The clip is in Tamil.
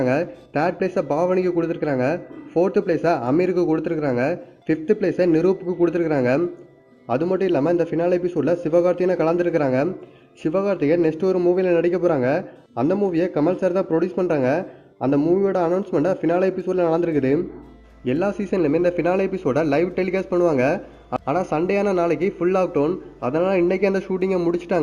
தேர்ட் பிளேஸை பாவனிக்கு கொடுத்துருக்குறாங்க ஃபோர்த்து பிளேஸை அமீருக்கு கொடுத்துருக்குறாங்க ஃபிஃப்த்து பிளேஸை நிரூப்புக்கு கொடுத்துருக்குறாங்க அது மட்டும் இல்லாமல் இந்த ஃபினால் எபிசோடில் சிவகார்த்தியனை கலந்துருக்குறாங்க சிவகார்த்திகேயன் நெக்ஸ்ட் ஒரு மூவியில் நடிக்க போகிறாங்க அந்த மூவியை கமல் சார் தான் ப்ரொடியூஸ் பண்ணுறாங்க அந்த மூவியோட அனௌன்ஸ்மெண்ட்டை ஃபினால எபிசோடில் நடந்திருக்குது எல்லா சீசன்லையுமே இந்த ஃபினால எபிசோடை லைவ் டெலிகாஸ்ட் பண்ணுவாங்க ஆனால் சண்டேயான நாளைக்கு ஃபுல் லாக்டவுன் அதனால் இன்றைக்கி அந்த ஷூட்டிங்கை முடிச்சிட்டாங்க